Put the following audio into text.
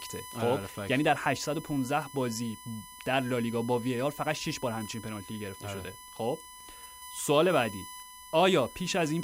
فکته آره، خب آره، یعنی در 815 بازی در لالیگا با وی ای آر فقط 6 بار همچین پنالتی گرفته شده خب سوال بعدی آیا پیش از این